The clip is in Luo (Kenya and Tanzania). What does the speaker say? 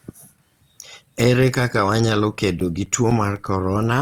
Ere kaka wanyalo kedo gi tuo mar corona?